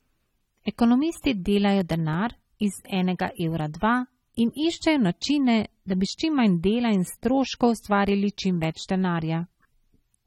Ekonomisti delajo denar, iz enega evra dva, in iščejo načine, da bi s čim manj dela in stroškov ustvarili čim več denarja.